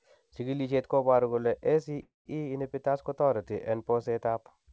Chigilisiet koboru kole ACE inhibitors kotoreti en boset ab